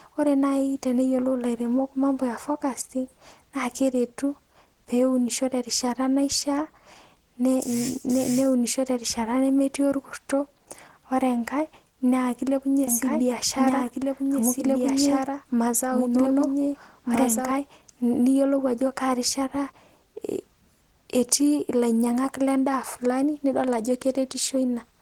ore naai teneyiolou ilairemok mambo e forecasting naa keretu pee eunisho terishata naishaa neunisho terishata nemetii orkuto ore enkai naa keilepunye sii bishara amu keilepunye mazao iinonok ore enkai niyiolou ajo kaa rishata etii ilainyangak lendaa fulani nidol ajo keretisho ina